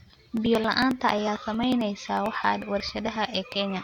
Biyo-la'aanta ayaa saameynaysa waaxda warshadaha ee Kenya.